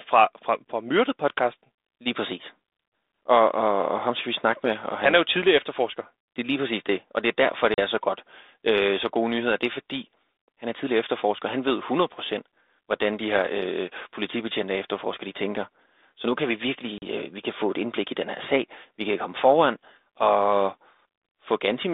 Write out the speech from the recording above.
fra, fra, fra Myrdet-podcasten. Lige præcis. Og, og, og ham skal vi snakke med. Og han, han er jo tidligere efterforsker. Det er lige præcis det, og det er derfor, det er så godt. Øh, så gode nyheder. Det er fordi, han er tidligere efterforsker. Han ved 100% hvordan de her øh, politibetjente efterforsker, de tænker. Så nu kan vi virkelig øh, vi kan få et indblik i den her sag. Vi kan komme foran og få Gantimir